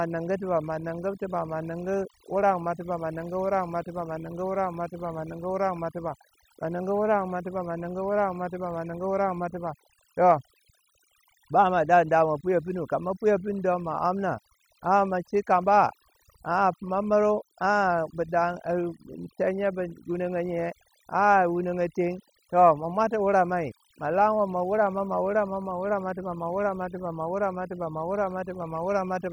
ningu tiba maningu tiba ma ningu wuren mai ma tuba ningu wuren mai tiba ma ningu wurem mai tiba ma ningu wuren mai tiba. toh ba ma damdayi, mo puyan pinu kama puyan pinu don ma amna, bama wuni ma chi ka mba a- a fima miru. a- a tenye bu hunango nye?a- a yi wunongo teng. toh ma mwati wure mai, ma lonwe ma wure mai- ma wure mai- ma wure mai tiba. ma wurei mai tiba ma wurei mai tiba.